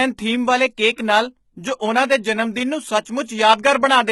theme ਵਾਲੇ cake ਨਾਲ ਜੋ ਉਨ੍ਹਾਂ ਦੇ ਜਨਮਦਿਨ ਨੂੰ ਸੱਚਮੁੱਚ ਯਾਦਗਾਰ ਬਣਾ